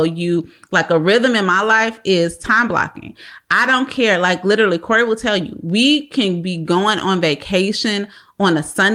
you like a rhythm in my life is time blocking, I don't care. Like, literally, Corey will tell you, we can be going on vacation on a Sunday